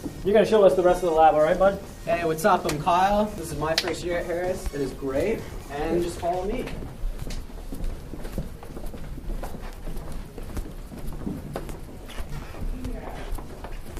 You're going to show us the rest of the lab, all right, bud? Hey, what's up? I'm Kyle. This is my first year at Harris. It is great. And just follow me.